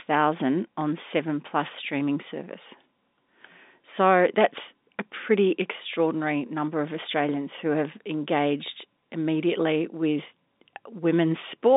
on 7 Plus streaming service. So that's a pretty extraordinary number of Australians who have engaged immediately with women's sport.